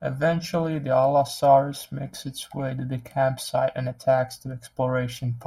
Eventually, the "Allosaurus" makes its way to the campsite and attacks the exploration